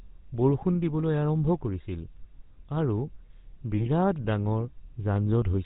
বৰষুণ দিবলৈ আৰম্ভ কৰিছিল আৰু বিৰাট ডাঙৰ যানজঁট